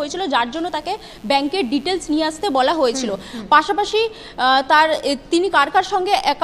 হয়েছিল যার জন্য তাকে ব্যাংকের ডিটেলস নিয়ে আসতে বলা হয়েছিল পাশাপাশি তার তিনি কার কার সঙ্গে